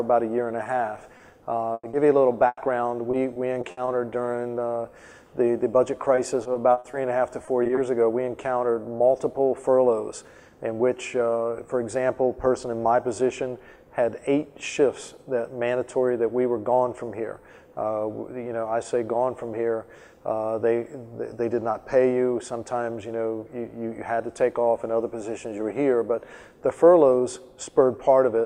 about a year and a half. Uh, to give you a little background, we, we encountered during uh, the, the budget crisis of about three and a half to four years ago, we encountered multiple furloughs in which, uh, for example, a person in my position had eight shifts that mandatory that we were gone from here. Uh, you know, I say gone from here. Uh, they they did not pay you. Sometimes you know you, you had to take off. In other positions you were here, but the furloughs spurred part of it.